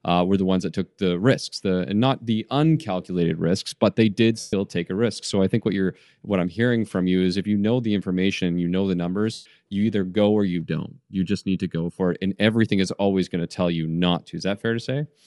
uh, were the ones that took the risks the and not the uncalculated risks but they did still take a risk so i think what you're what i'm hearing from you is if you know the information you know the numbers you either go or you don't you just need to go for it and everything is always going to tell you not to is that fair to say